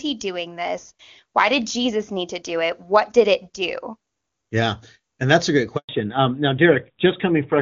he doing this? Why did Jesus need to do it? What did it do? Yeah. And that's a great question. Um, now, Derek, just coming fresh